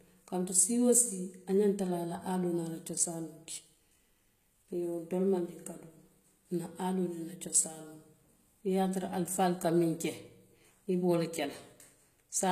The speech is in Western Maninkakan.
Kaatu sii woo sii a ñanta la ala aadoo niŋ a cosaanoo ke. I yoo ntelu mandinkaduu nna aadoo niŋ cosaanoo, i ye a tara halifaalu ka muŋ ke, i be wo le ke la, saayiŋ